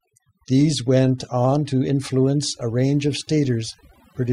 These went on to influence a range of staters